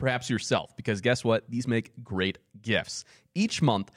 perhaps perhaps yourself, because guess what? These make great gifts. Each month,